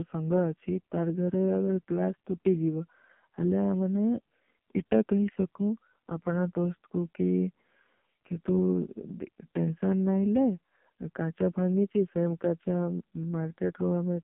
ସଂଗା ଅଚ୍ଛୀ ତାର ଘରେ ଅଗର ଗ୍ଲାସ ତୁଟୀ ଜୀବ। ହଲେ ମୈଂନେ ଇଟା କହୀ ସକୂଁ ଅପନା ଦୋସ୍ଟ କୋ କି କି ତୂ ଟେଂଶନ ନହୀଂ ଲେ, କାଚ୍ଯା ଭାଁଗେ ଚୀସ ହୈଂ, କାଚ୍ଯା ମାର୍କେଟ ରୂହା ମୈଂ